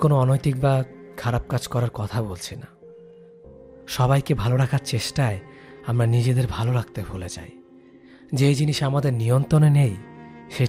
কোনো অনৈতিক বা খারাপ কাজ করার কথা বলছি না সবাইকে ভালো রাখার চেষ্টায় আমরা নিজেদের ভালো রাখতে ভুলে যাই যে জিনিস আমাদের নিয়ন্ত্রণে নেই সেটা